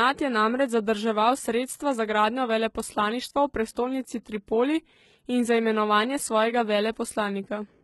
je namreč zadrževal sredstva za gradnjo veleposlaništva v prestolnici Tripoli in za imenovanje svojega veleposlanika.